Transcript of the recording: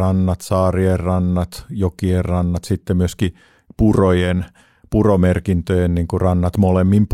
rannat, saarien rannat, jokien rannat, sitten myöskin purojen, puromerkintöjen niin kuin rannat molemmin